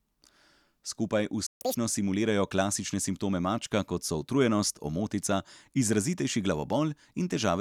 Skupaj uspešno simulirajo klasične simptome mačka, kot so utrujenost, omotica, izrazitejši glavobol in težave